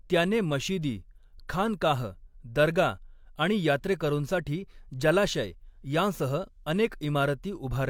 त्याने मशिदी, खानकाह, दर्गा आणि यात्रेकरूंसाठी जलाशय यांसह अनेक इमारती उभारल्या.